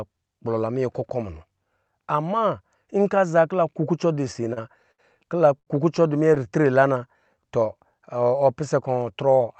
kplɔ la minyɛ kukɔ munɔ ama nkɔ aza kɔ la ku ku cɔ du osi na kɔ la kukucɔ du minyɛ ritre la na tɔ ɔpisɛ kɔ trɔw,